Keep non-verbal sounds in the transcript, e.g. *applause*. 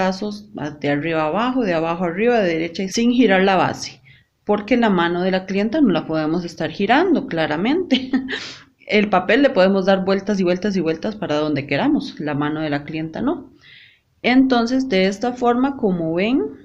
trazos de arriba a abajo, de abajo arriba, de derecha a sin girar la base, porque la mano de la clienta no la podemos estar girando claramente. *laughs* El papel le podemos dar vueltas y vueltas y vueltas para donde queramos, la mano de la clienta no. Entonces, de esta forma, como ven,